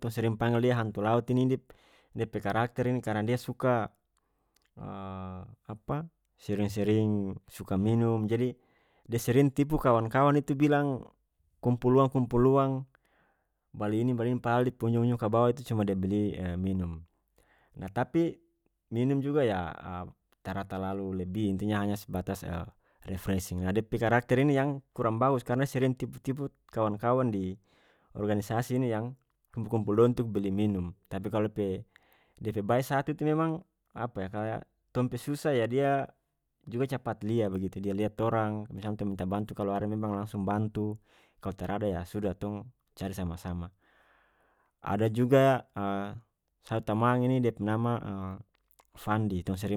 tong sering pangge dia hantu laut ini diap- dia pe karakter ini karena dia suka apa sering-sering suka minum jadi dia sering tipu kawan-kawan itu bilang kumpul uang kumpul uang bali ini bali ini padahal dia pe unjung-unjung kabawa itu cuma dia beli minum nah tapi minumjuga yah tara talalu lebih intinya hanya sebatas refreshing ah dia pe karakter ini yang kurang bagus karena sering tipu-tipu kawan-kawan di organisasi ini yang kumpul-kumpul doi untuk beli minum tapi kalu pe dia pe bae satu itu memang apa yah kaya tong pe susah yah dia juga capat lia begitu dia lia torang misalnya tong minta bantu kalu ada memang langsung bantu kalu tarada ya sudah tong cari sama-sama ada juga saya tamang ini dia pe nama fandi tong sering